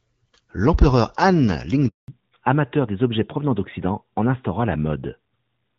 L'empereur Han Lingdi, amateur des objets provenant d'occident, en instaura la mode.